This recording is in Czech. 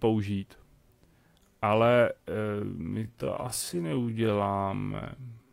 použít ale eh, my to asi neuděláme.